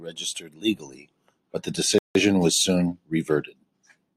registered legally, but the decision was soon reverted.